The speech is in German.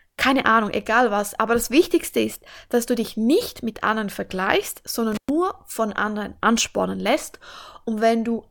Keine Ahnung, egal was, aber das Wichtigste ist, dass du dich nicht mit anderen vergleichst, sondern nur von anderen anspornen lässt. Und wenn du